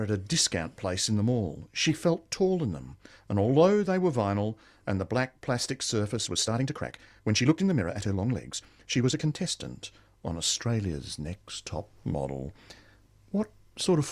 at a discount place in the mall. She felt tall in them, and although they were vinyl and the black plastic surface was starting to crack, when she looked in the mirror at her long legs, she was a contestant on Australia's next top model. What sort of